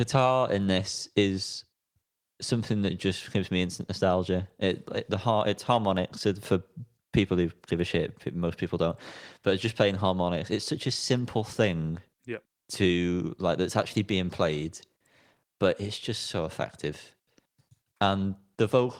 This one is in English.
guitar in this is something that just gives me instant nostalgia. It, it the heart, it's harmonics for people who give a shit. Most people don't, but just playing harmonics. It's such a simple thing. Yeah. To like that's actually being played, but it's just so effective, and the vocals